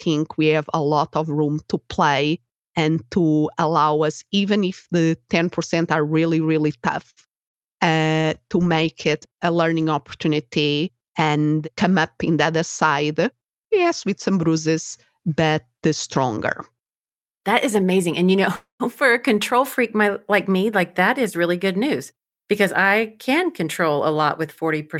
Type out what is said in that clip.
think we have a lot of room to play and to allow us, even if the 10% are really, really tough, uh, to make it a learning opportunity and come up in the other side, yes, with some bruises, but stronger. That is amazing. And you know, for a control freak my, like me, like that is really good news because I can control a lot with 40%